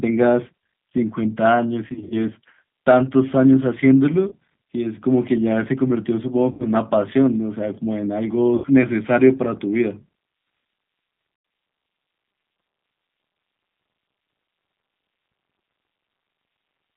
tengas 50 años y lleves tantos años haciéndolo, y es como que ya se convirtió, supongo una pasión, ¿no? O sea, como en algo necesario para tu vida.